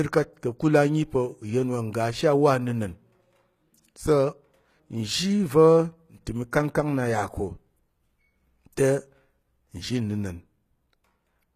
ka̱t. Ka̱kul a nyi pa̱ uyen wo ka̱ ngga ashe awo anəna̱n. So nzhi va̱ ntəm ikangkang na yà ko te nzhi nnəna̱n.